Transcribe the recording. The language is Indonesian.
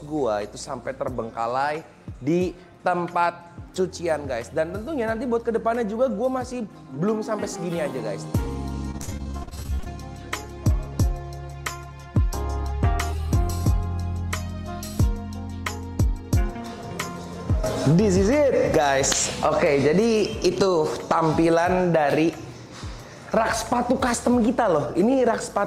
gua itu sampai terbengkalai di tempat cucian guys dan tentunya nanti buat kedepannya juga gua masih belum sampai segini aja guys This is it guys Oke okay, jadi itu tampilan dari rak sepatu custom kita loh. Ini rak sepatu